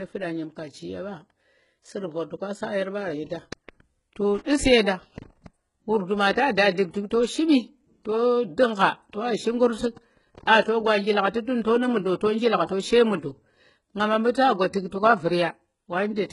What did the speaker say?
fu̱ɗa nyem ka chi ya ɓa, su̱rvor to ka so yar ɓa yenda to nɗu̱su̱ yenda, wur du̱ma ta da nɗu̱ɓ tu̱k to shibi to ndu̱ngha to wa shi nggu̱r tu̱k a to gwa jilaktu̱ tu̱n to nu̱ mudlo, to jilak to shi ye mudlo, nga ma mu̱ ta gwa tu̱k to ka vu̱r ya, wa yenda nu̱